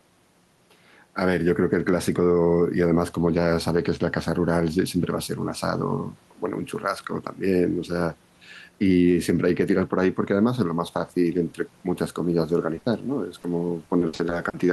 A ver, yo creo que el clásico, y además como ya sabe que es la casa rural, sí, siempre va a ser un asado, bueno, un churrasco también, o sea, Y siempre hay que tirar por ahí porque además es lo más fácil, entre muchas comillas, de organizar, ¿no? Es como ponerse las